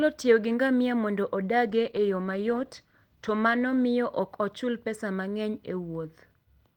tiyo gi ngamia mondo odagie e yo mayot, to mano miyo ok ochul pesa mang'eny e wuoth.